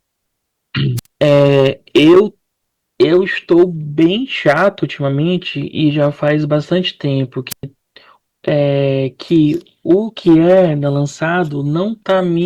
É, eu, eu estou bem chato ultimamente e já faz bastante tempo que, é, que o que é lançado não está